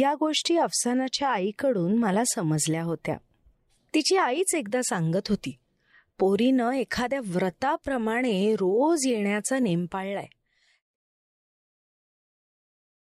या गोष्टी अफसानाच्या आईकडून मला समजल्या होत्या तिची आईच एकदा सांगत होती पोरीनं एखाद्या व्रताप्रमाणे रोज येण्याचा नेम पाळलाय त्यात लग्न झाल्यापासून एकाही